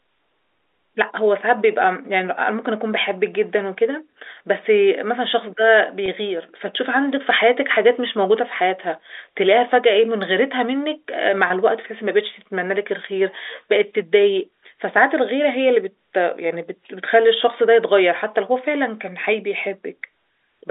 لا هو ساعات بيبقى يعني أنا ممكن اكون بحبك جدا وكده بس مثلا الشخص ده بيغير فتشوف عندك في حياتك حاجات مش موجوده في حياتها تلاقيها فجاه ايه من غيرتها منك آه، مع الوقت تحسي ما بقتش تتمنى لك الخير بقت تتضايق فساعات الغيره هي اللي بت يعني بت... بتخلي الشخص ده يتغير حتى لو هو فعلا كان حي بيحبك